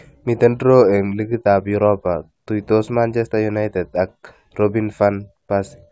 Miten draw en ligit ap uropa. tuitos manchester united ag robin van persie